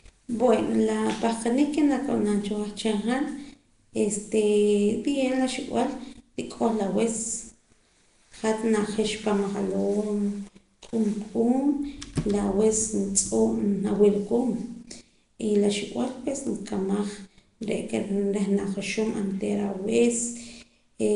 Bueno la pahqanik ke naak ab'anam cha wehchin han bien la xii'b'al nrik'ol awis hat najix pan ajaloom q'uun q'uun la awis tz'oo' nawila koon ee la xii'b'al nkamaj re'ka reh najuxum onteera la awis